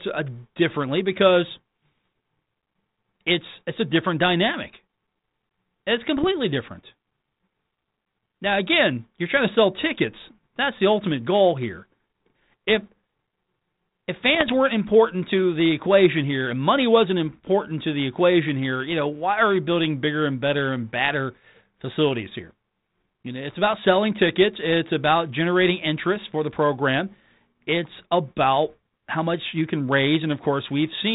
uh, differently because it's it's a different dynamic. It's completely different. Now, again, you're trying to sell tickets. That's the ultimate goal here. If if fans weren't important to the equation here and money wasn't important to the equation here, you know, why are we building bigger and better and badder facilities here? You know, it's about selling tickets, it's about generating interest for the program, it's about how much you can raise. And of course, we've seen